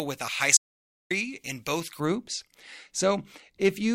with a high degree in both groups. So if you